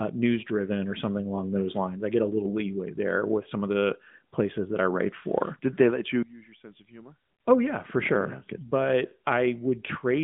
uh, news driven or something along those lines? I get a little leeway there with some of the places that I write for. Did they let you use your sense of humor? Oh yeah, for sure. Yeah, but I would trade